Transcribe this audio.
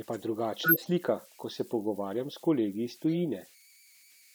Je pa drugačna slika, ko se pogovarjam s kolegi iz tujine.